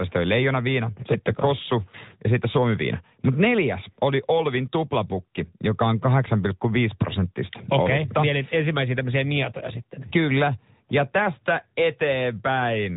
oli leijona viina, sitten kossu ja sitten suomi viina. Mutta neljäs oli Olvin tuplapukki, joka on 8,5 prosenttista. Okei, okay. eli ensimmäisiä tämmöisiä mietoja sitten. Kyllä. Ja tästä eteenpäin